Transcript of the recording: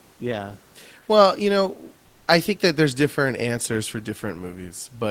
yeah well you know i think that there's different answers for different movies but